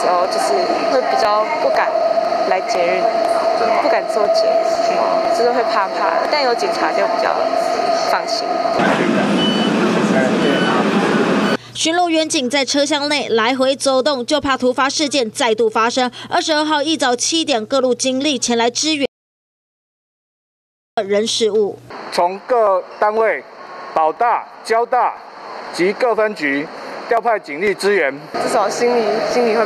之后，就是会比较不敢来捷运，不敢坐捷运，真的会怕怕。但有警察就比较放心。巡逻员警在车厢内来回走动，就怕突发事件再度发生。二十二号一早七点，各路警力前来支援，的人事物。从各单位、保大、交大及各分局。调派警力支援，至少心里心里会